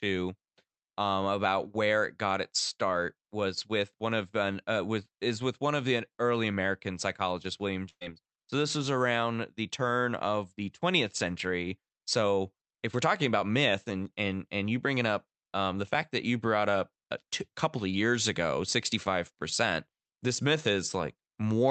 into um, about where it got its start was with one of an, uh, with is with one of the early American psychologists, William James. So this was around the turn of the 20th century. So if we're talking about myth and and and you bringing up um, the fact that you brought up a uh, t- couple of years ago, 65 percent, this myth is like more